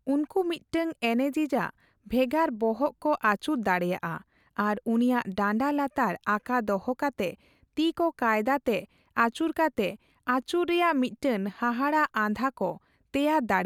ᱩᱱᱠᱩ ᱢᱤᱫᱴᱟᱝ ᱮᱱᱮᱡᱤᱡ ᱟᱜ ᱵᱷᱮᱜᱟᱨ ᱵᱚᱦᱚᱜ ᱠᱚ ᱟᱹᱪᱩᱨ ᱫᱟᱲᱮᱭᱟᱜᱼᱟ ᱟᱨ ᱩᱱᱤᱭᱟᱜ ᱰᱟᱸᱰᱟ ᱞᱟᱛᱟᱨ ᱟᱠᱟ ᱫᱚᱦᱚ ᱠᱟᱛᱮ ᱛᱤᱻᱠᱚ ᱠᱟᱭᱫᱟ ᱛᱮ ᱟᱹᱪᱩᱨ ᱠᱟᱛᱮ ᱟᱹᱪᱩᱨ ᱨᱮᱭᱟᱜ ᱢᱤᱫᱴᱟᱝ ᱦᱟᱦᱟᱲᱟᱜ ᱟᱸᱫᱷᱟ ᱠᱚ ᱛᱮᱭᱟᱨ